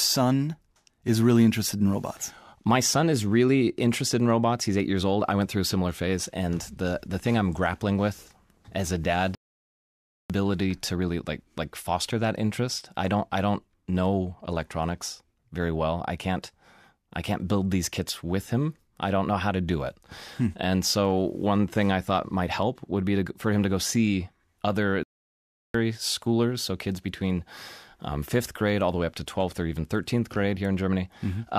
son is really interested in robots. My son is really interested in robots. He's eight years old. I went through a similar phase, and the the thing I'm grappling with as a dad inability to really like like foster that interest. I don't I don't know electronics very well. I can't I can't build these kits with him. I don't know how to do it. Hmm. And so one thing I thought might help would be to, for him to go see other secondary schoolers, so kids between um, fifth grade all the way up to 12th or even 13th grade here in Germany, mm-hmm.